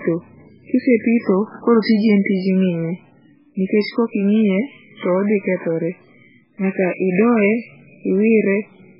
to ka isepitho koro tiji en tij ng'iye nikech kaok ing'iye to odhi kethjore. Nyaka idoye, iwire,